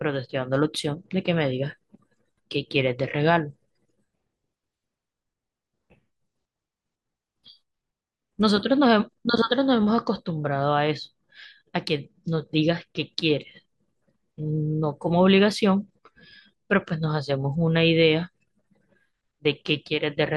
pero te estoy dando la opción de que me digas ¿Qué quieres de regalo? Nosotros nos, hem- nosotros nos hemos acostumbrado a eso, a que nos digas qué quieres, no como obligación, pero pues nos hacemos una idea de qué quieres de